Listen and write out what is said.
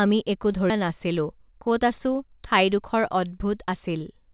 আমি একো ধৰিব নাছিলোঁ কত আছোঁ ঠাইডোখৰ অদ্ভুৎ আছিল